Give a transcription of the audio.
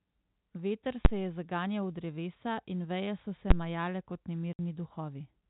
Veter se je zaganjal v drevesa in veje so se majale kot nemirni duhovi.